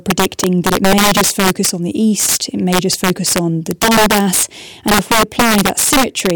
predicting that it may just focus on the east, it may just focus on the Donbass. And if we apply that symmetry